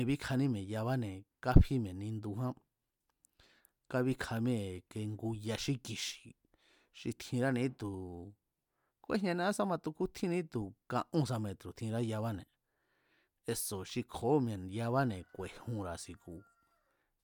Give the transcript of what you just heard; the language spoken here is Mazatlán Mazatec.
bíkjaní mi̱e̱ yabáne̱ káfi mi̱e̱ nindujá kábíkja míée̱ i̱ke ngu ya xí kixi̱ xi tjinrá ni̱ítu̱, kúejñaniá sá matu kútjín ni̱ítu̱ ka'ónsa metro̱ tjinrá yabáne̱ eso̱ xi kjo̱óo̱ mi̱e̱ yabáne̱ ku̱e̱junra̱ si̱ku̱